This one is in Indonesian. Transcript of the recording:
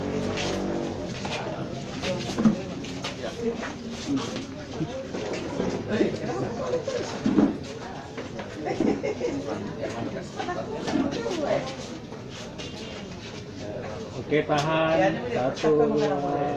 Ya. Oke tahan satu dua